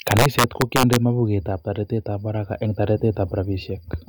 Kaniset kokiende mapuket ab toretet ab haraka eng toretet ab rabisiek